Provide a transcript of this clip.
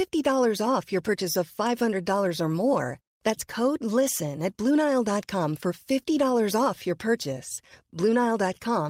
$50 off your purchase of $500 or more. That's code LISTEN at Bluenile.com for $50 off your purchase. Bluenile.com